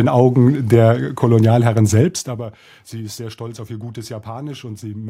den Augen der Kolonialherren. Kolonialherren selbst, aber sie ist sehr stolz auf ihr gutes Japanisch und sie